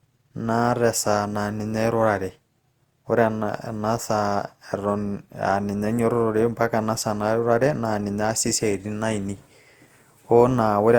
naata esaa naa ninye airurare ore ena saa eton aa ninye ainyototore mpaka ena saa nairurare naa ninye aasie siaitin ainei oo naa ore